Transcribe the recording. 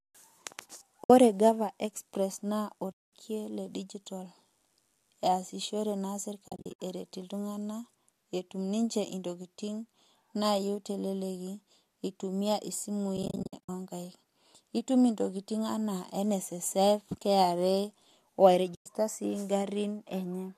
Ore gava express na orege le digital eaishore na serkali erert ltunganak etum ninche ntokitin nayie teleleki itumia isimui enye onkaik itum ntokitin anaa nssf,kra oai[cs[ register na ngarin enye